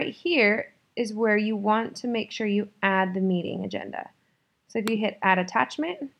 right here is where you want to make sure you add the meeting agenda. So if you hit add attachment,